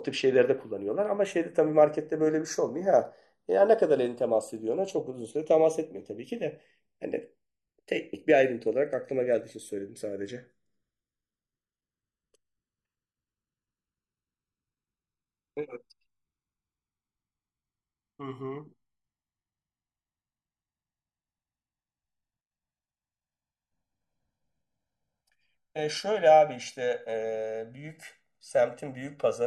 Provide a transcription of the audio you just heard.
tip şeylerde kullanıyorlar. Ama şeyde tabii markette böyle bir şey olmuyor. Ha, ya ne kadar elini temas ediyor ona? Çok uzun süre temas etmiyor tabii ki de. Hani teknik bir ayrıntı olarak aklıma geldiği için söyledim sadece. Evet. Hı hı. E, şöyle abi işte e, büyük semtin büyük